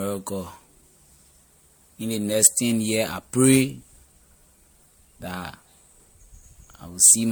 america in ley next ten year I pray dah I will see